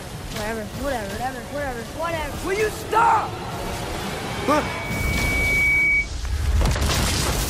Whatever. Whatever. Whatever. Whatever. Whatever. Will you stop? Huh?